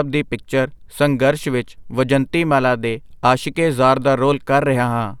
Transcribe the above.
ਦੀ picture, Sangharsh ਵਿਚ ਵਿਜੰਤੀਮਾਲਾ ਦੇ ਆਸ਼ਿਕੇ-ਜ਼ਾਰ ਦਾ ਰੋਲ ਕਰ ਰਿਹਾ ਹਾਂ.